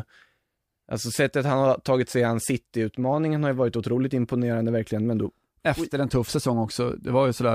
Alltså sättet han har tagit sig an City-utmaningen har ju varit otroligt imponerande verkligen, men då... Efter en tuff säsong också, det var ju sådär